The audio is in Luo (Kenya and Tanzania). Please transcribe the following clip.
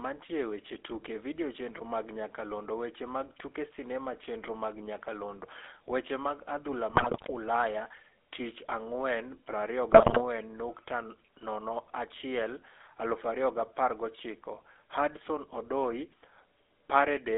Mantie e weche tuke. Video chenro mag nyakalondo. Weche mag tuke sinema chenro mag nyakalondo Weche mag adhula mag Ulaya tich ang'wen 24.01.2019: Hudson-Odoi, Paredes,